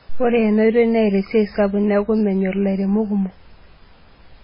Ore enaoitoi neeta esiai sapuk neaku menyor ilairemok kumok.